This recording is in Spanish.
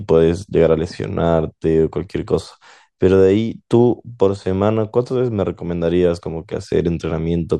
puedes llegar a lesionarte o cualquier cosa. Pero de ahí, tú por semana, ¿cuántas veces me recomendarías como que hacer entrenamiento